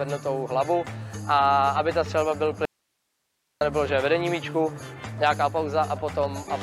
zvednutou hlavu a aby ta střelba byl plynulý nebylo, že vedení míčku, nějaká pauza a potom, a